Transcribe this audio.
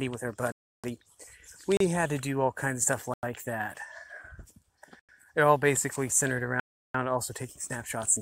with our buddy. We had to do all kinds of stuff like that. It all basically centered around also taking snapshots and